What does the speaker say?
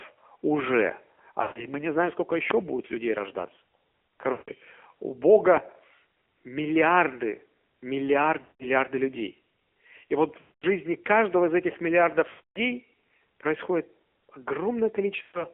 уже. А мы не знаем, сколько еще будет людей рождаться. Короче, у Бога миллиарды, миллиарды, миллиарды людей. И вот жизни каждого из этих миллиардов людей происходит огромное количество